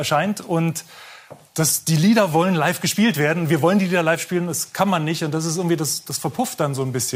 erscheint und dass die Lieder wollen live gespielt werden. Wir wollen die Lieder live spielen, das kann man nicht. Und das ist irgendwie, das, das verpufft dann so ein bisschen.